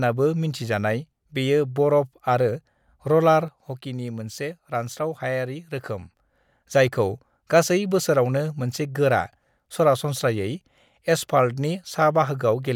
होन्नाबो मिन्थिजानाय, बेयो बरफ आरो र'लार हकीनि मोनसे रानस्राव-हायारि रोखोम, जायखौ गासै बोसोरावनो मोनसे गोरा, सरासनस्रायै एसफाल्तनि सा-बाहागोआव